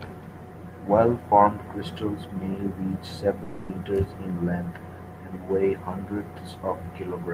Well-formed crystals may reach several meters in length and weigh hundreds of kilograms.